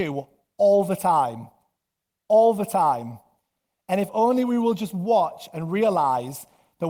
you all the time? All the time. And if only we will just watch and realize that